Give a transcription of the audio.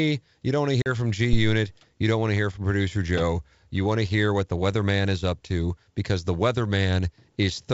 me. You don't want to hear from G Unit. You don't want to hear from producer Joe. You want to hear what the weatherman is up to because the weatherman is